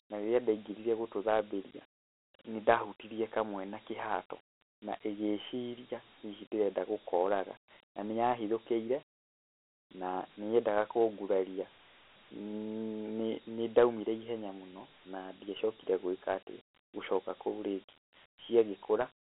na rĩrĩa ndaingĩrire gũtũthambĩria, nĩ ndahutirie kamwe na kĩhato, na ĩgĩciria hihi ndĩrenda gũkoraga, na nĩ yahithũkĩire na nĩyendaga kũnguraria, nĩ ndaumire na ihenya mũno, na ndiacokire gũcoka kou rĩngĩ, ciagĩkũra,